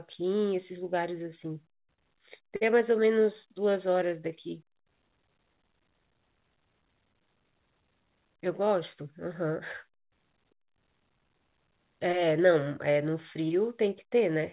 Joaquim, esses lugares assim. Tem mais ou menos duas horas daqui. Eu gosto. aham. É, não, é, no frio tem que ter, né?